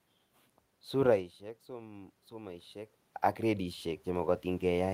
Suraishek, somoishek ak gradishek chemagatin keyay